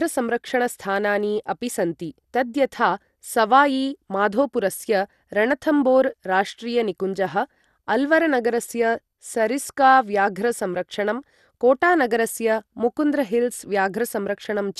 राष्ट्रियव्याघ्रसंरक्षणस्थानानि अपि सन्ति, तद्यथा सवायि माधोपुरस्य रणथम्बोरराष्ट्रियनिकुञ्जः, अल्वरनगरस्य सरिस्काव्याघ्रसंरक्षणं, कोटानगरस्य मुकुन्द्रहिल्ल्स् व्याघ्रसंरक्षणं च।